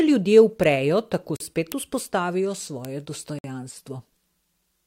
ljudje uprejo, tako spet vzpostavijo svoje dostojanstvo.